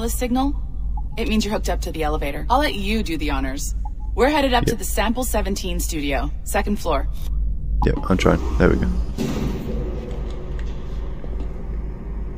signal? It means you're hooked up to the elevator. I'll let you do the honors. We're headed up yep. to the Sample 17 studio, second floor. Yep, I'm trying. There we go.